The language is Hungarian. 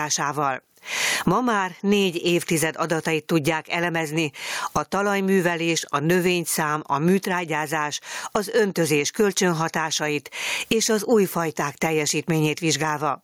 irányításával. Ma már négy évtized adatait tudják elemezni, a talajművelés, a növényszám, a műtrágyázás, az öntözés kölcsönhatásait és az új fajták teljesítményét vizsgálva.